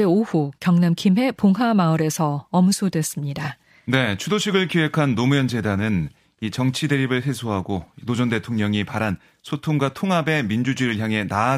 오후 경남 김해 봉하마을에서 엄수됐습니다. 네, 추도식을 기획한 노무현 재단은 이 정치 대립을 해소하고 노 전 대통령이 바란 소통과 통합의 민주주의를 향해